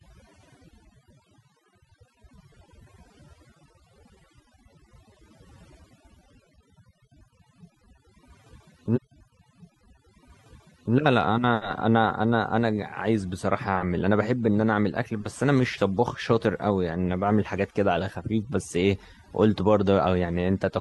لا لا انا انا انا انا عايز بصراحه اعمل انا بحب ان انا اعمل اكل بس انا مش طباخ شاطر قوي يعني انا بعمل حاجات كده على خفيف بس ايه قلت برضه او يعني انت